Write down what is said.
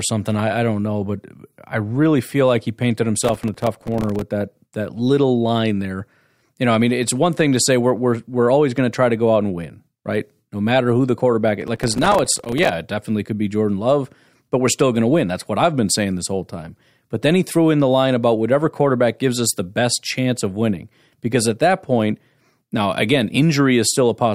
something. I, I don't know, but I really feel like he painted himself in a tough corner with that that little line there. You know, I mean, it's one thing to say we're we're we're always going to try to go out and win, right? No matter who the quarterback, is. like, because now it's oh yeah, it definitely could be Jordan Love but we're still going to win. That's what I've been saying this whole time. But then he threw in the line about whatever quarterback gives us the best chance of winning. Because at that point, now again, injury is still a